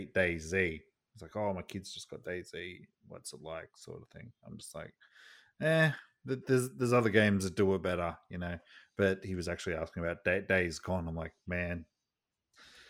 day Z. He's like, oh, my kids just got DayZ. What's it like, sort of thing. I'm just like, eh. There's there's other games that do it better, you know. But he was actually asking about day, Days Gone. I'm like, man,